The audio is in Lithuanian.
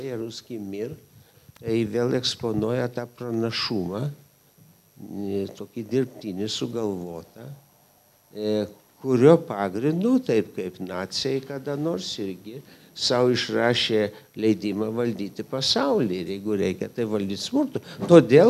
ruskiai mir, tai vėl eksponuoja tą pranašumą, e, tokį dirbtinį sugalvotą, e, kurio pagrindu, taip kaip nacijai kada nors irgi savo išrašė leidimą valdyti pasaulį ir jeigu reikia, tai valdyti smurtų. Todėl,